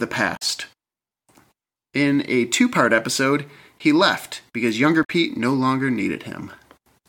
the past. In a two-part episode, he left because younger Pete no longer needed him.